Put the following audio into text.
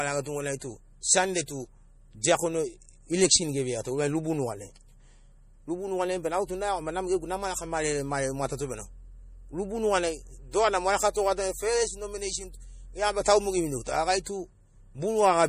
gamarageto nuganai u sandei tu diakono ilectshen geveiato mai rubu nuganai bena au to naiagoma gegu nama raka marere marere mo atato bena rubu nuganai doana mo arakatogato bena feist nomineshen gegabiato au mo geviniguto a gai tu buru